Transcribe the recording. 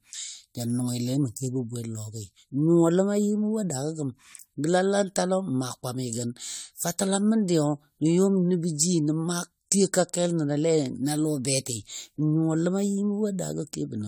jə nʊngɨle mə kebo bwelɔgɨ. N nyuwa ləma nyimo wo a daa gəm, gəlalantalo n maa kwamigən, fatəlam məndiyo nən yɔm nəbo ji nə maa nə kiyoka keli nəno le na lɔ betɨ n nyuwa ləma yɨmo wo a daago kebo nən